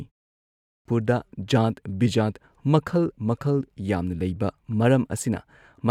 ꯃꯅꯤꯄꯨꯔꯗ ꯖꯥꯠ ꯕꯤꯖꯥꯠ ꯃꯈꯜ ꯃꯈꯜ ꯌꯥꯝꯅ ꯂꯩꯕ ꯃꯔꯝ ꯑꯁꯤꯅ